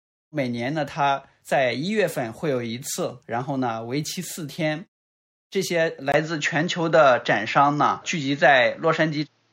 每年呢，它在一月份会有一次，然后呢，为期四天。这些来自全球的展商呢，聚集在洛杉矶，